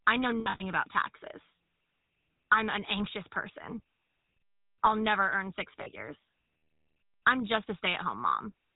I know nothing about taxes. I'm an anxious person. I'll never earn six figures. I'm just a stay at home mom.